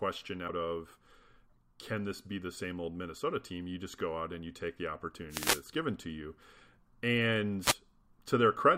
question out of can this be the same old Minnesota team? You just go out and you take the opportunity that's given to you. And to their credit,